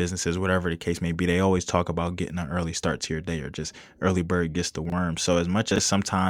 businesses, whatever the case may be, they always talk about getting an early start to your day or just early bird gets the worm. So as much as sometimes